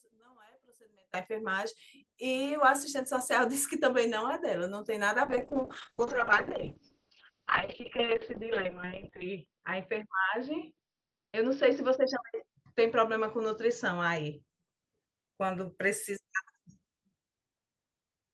não é procedimento da enfermagem, e o assistente social disse que também não é dela, não tem nada a ver com, com o trabalho dele. Aí fica esse dilema entre a enfermagem. Eu não sei se você já tem problema com nutrição aí quando precisa.